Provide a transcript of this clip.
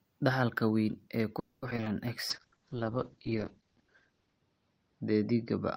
Dhaxalka wayn ee ku xidhan X, lab iyo dhedigba